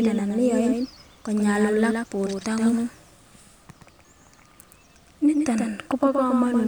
anan neyoin konyalulat bortangu. Niton Kobo komonut